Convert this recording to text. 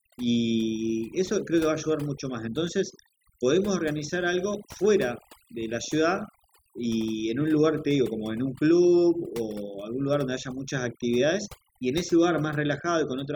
y eso creo que va a ayudar mucho más. Entonces, podemos organizar algo fuera de la ciudad y en un lugar, te digo, como en un club o algún lugar donde haya muchas actividades y en ese lugar más relajado y con otro